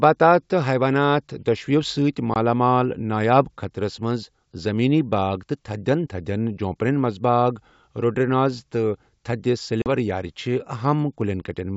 نباتات تہٕ حَیوانات دوشوٕیو سۭتۍ مالا مال، نایاب، خطرس منز زٔمیٖنی باغ تہٕ تھدٮ۪ن تھدٮ۪ن جوُنیپرن منٛزباگ روڈٮ۪نڈرٛانز تہٕ تھٔدِ سلور یارِ چھِ اہم کُلٮ۪ن کٹٮ۪ن